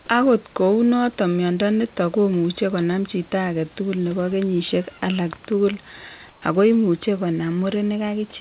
Agot kou noton mnyondo niton komuche konam chi agetugul nebo kenyisiek alagtugul ago imuche konam murenik agichek